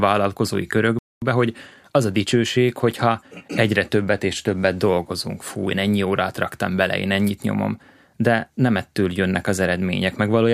vállalkozói körökbe, hogy az a dicsőség, hogyha egyre többet és többet dolgozunk. Fú, én ennyi órát raktam bele, én ennyit nyomom de nem ettől jönnek az eredmények, meg valójában